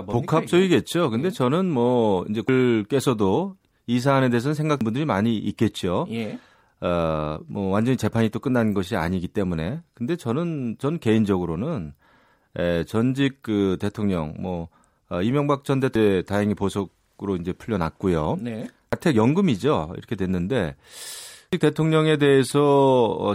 뭡니까? 복합적이겠죠. 근데 예. 저는 뭐 이제 국민들께서도 이 사안에 대해서는 생각들이 분들이 많이 있겠죠. 예. 어, 뭐 완전히 재판이 또 끝난 것이 아니기 때문에 근데 저는 전 개인적으로는 에, 전직 그 대통령 뭐 어, 이명박 전 대통령은 이제 다행히 보석으로 이제 풀려났고요. 네. 에, 가택 연금이죠. 이렇게 됐는데 대통령에 대해서 어,